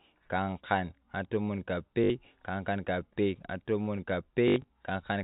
kang’akani ng’atomoni kapei kang’akan pei ng’atomoni kapei kang’akan